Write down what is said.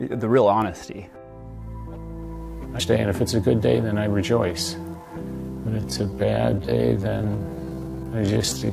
the real honesty. I each day, and if it's a good day, then I rejoice. When it's a bad day, then I just